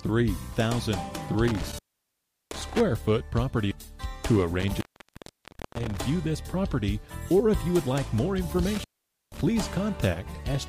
3,300 square foot property. To arrange view this property, or if you would like more information, please contact Esther